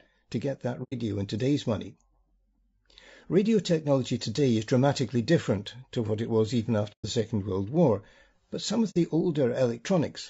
to get that radio in today's money. Radio technology today is dramatically different to what it was even after Second World War, but some of the older electronics